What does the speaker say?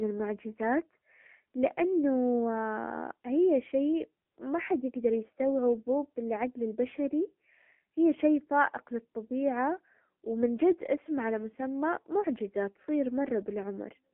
المعجزات لانه هي شي ما حد يقدر يستوعبه بالعقل البشري. هي شي فائق للطبيعة، ومن جد اسم على مسمى معجزة تصير مرة بالعمر،